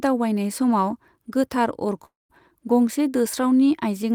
दावबायनाय समाव गोथार अरखौ गंसे दोस्रावनि आइजेंआव